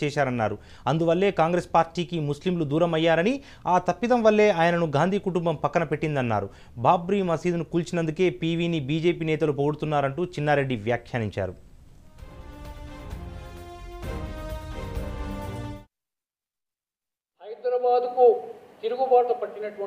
చేశారన్నారు అందువల్లే కాంగ్రెస్ పార్టీకి ముస్లింలు దూరం అయ్యారని ఆ తప్పిదం వల్లే ఆయనను గాంధీ కుటుంబం పక్కన పెట్టిందన్నారు బాబ్రీ మసీదును కూల్చినందుకే పీవీని బీజేపీ నేతలు పొగుడుతున్నారంటూ చిన్నారెడ్డి వ్యాఖ్యానించారు హైదరాబాద్కు తిరుగుబాటు పట్టినటువంటి